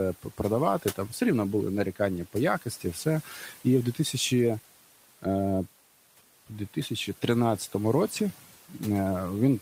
продавати. Там все рівно були нарікання по якості, все. І в 2000, 2013 е, році е, він